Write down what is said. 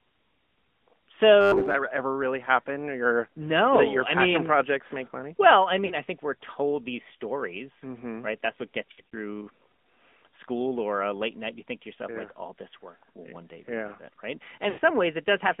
So does that ever really happen? Or no, that your passion I mean, projects make money? Well, I mean, I think we're told these stories, mm-hmm. right? That's what gets you through school or a uh, late night. You think to yourself, yeah. like, all this work will one day be yeah. it, right? And some ways, it does have to